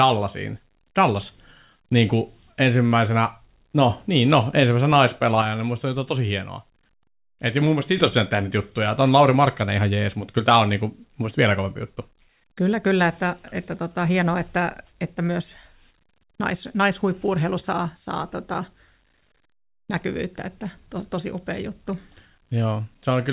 Dallasiin, Dallas, niin kuin ensimmäisenä, no niin, no, ensimmäisenä naispelaajana, niin musta on tosi hienoa. Et ja mun mielestä siitä olisi pitänyt tehdä juttuja. Tämä on Lauri Markkanen ihan jees, mutta kyllä tämä on niin kuin, mun mielestä vielä kovempi juttu. Kyllä, kyllä, että, että tota, hienoa, että, että myös nais, naishuippu saa, saa tota, näkyvyyttä, että to, tosi upea juttu. Joo, se on